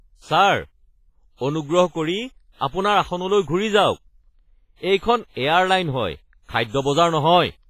Sir, অনুগ্ৰহ কৰি আপোনাৰ আসনলৈ ঘূৰি যাওক। এইখন এয়াৰলাইন হয়, খাদ্য বজাৰ নহয়!